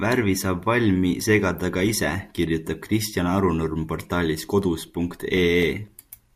Värvi saab valmi segada ka ise, kirjutab Kristjan Arunurm portaalis kodus.ee.